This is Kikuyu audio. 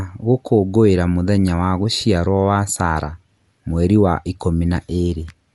gũkũngũĩra mũthenya wa gũciarwo wa Sarah Mweri wa ikũmi na ĩĩrĩ